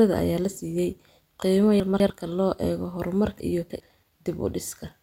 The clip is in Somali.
ayaa la siiyay qiimo yar marka loo eego horumarka iyo dib-u-dhiska.